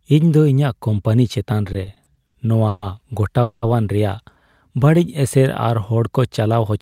ᱤᱧ ᱫᱚ ᱤᱧᱟᱹᱜ ᱠᱳᱢᱯᱟᱱᱤ ᱪᱮᱛᱟᱱ ᱨᱮ ᱱᱚᱶᱟ ᱜᱚᱴᱟᱣᱟᱱ ᱨᱮᱭᱟᱜ ᱵᱟᱹᱲᱤᱡ ᱮᱥᱮᱨ ᱟᱨ ᱦᱚᱲ ᱠᱚ ᱪᱟᱞᱟᱣ ᱦᱚᱪᱚ